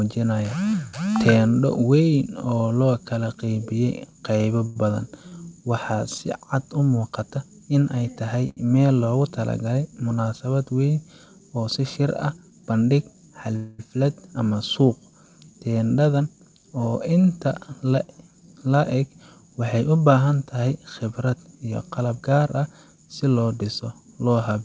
muujinaya teendho weyn oo loo kala qaybiyey qaybo badan, waxaa si cad u muuqata in ay tahay meel loogu talagalay munaasabad weyn sida shir, bandhig, xaflad ama suuq. Teendhada oo intan la eg waxay u baahan tahay khibrad iyo qalab gaar ah si loo dhiso, loo